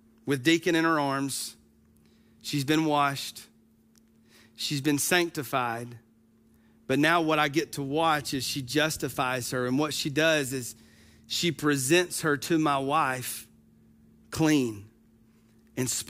with Deacon in her arms. She's been washed, she's been sanctified. But now, what I get to watch is she justifies her. And what she does is she presents her to my wife clean and